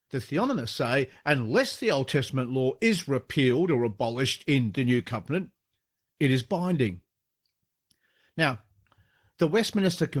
The theonomists say unless the Old Testament law is repealed or abolished in the new covenant, it is binding. Now, the Westminster